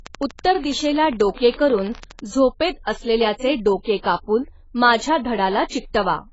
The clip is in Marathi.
उत्तर दिशेला डोके करून झोपेत असलेल्याचे डोके कापून माझ्या धडाला चिकटवा.